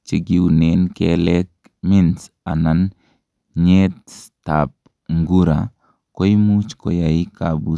chekiunen keleek, mints anan nyeet ab ngura koimuch koyai